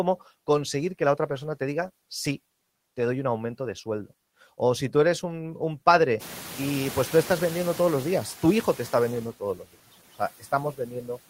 cómo conseguir que la otra persona te diga sí, te doy un aumento de sueldo. O si tú eres un, padre y pues tú estás vendiendo todos los días, tu hijo te está vendiendo todos los días. O sea, estamos vendiendo